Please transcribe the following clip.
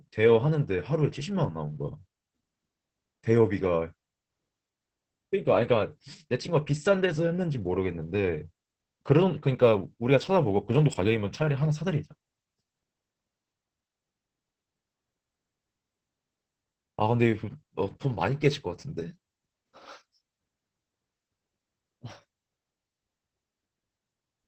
대여 하는데 하루에 70만 원 나온 거야. 대여비가. 그러니까 아니 그러니까 내 친구가 비싼 데서 했는지 모르겠는데 그런 그러니까 우리가 찾아보고 그 정도 가격이면 차라리 하나 사드리자. 아 근데 이거, 어, 돈 많이 깨질 것 같은데.